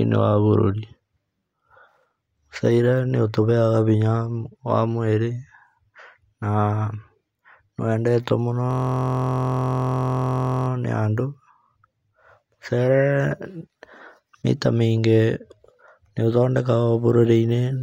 thĩinĩ wa bũrũri. Mũcete nĩ ũtũheyaga hinya wa mwĩrĩ, na wendetwo mũno nĩ andũ, mũcere maita maingĩ nĩ ũthondekagwo bũrũri-inĩ,